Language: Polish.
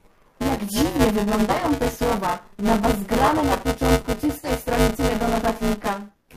"Jak dziwnie wyglądają te słowa nabazgrane na początku czystej stronicy mego notatnika!"